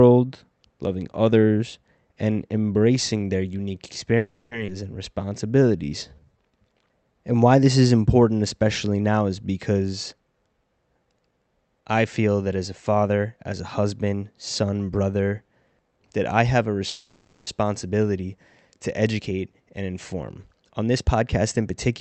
world, loving others, and embracing their unique experiences and responsibilities. And why this is important, especially now, is because I feel that as a father, as a husband, son, brother, that I have a responsibility to educate and inform. On this podcast in particular,